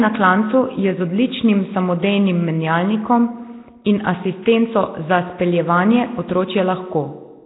na klancu je z odličnim samodejnim menjalnikom in asistenco za speljevanje otročje lahko.